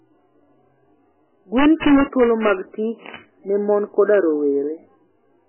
Gwen chiwo thuolo mag tich ne mon koda rowere.